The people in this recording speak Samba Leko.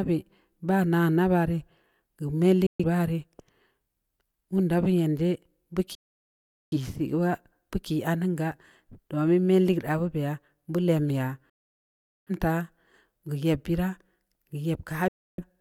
nabə ba na na bwarə gum nə le ware gun da bu yan jea buki sii wa buki a nuun ga domin mii lii da baba bu lom ya ta gue ye bəra yeb ka